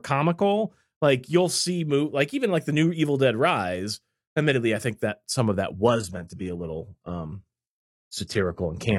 comical. Like you'll see, mo- like even like the new Evil Dead Rise. Admittedly, I think that some of that was meant to be a little um, satirical and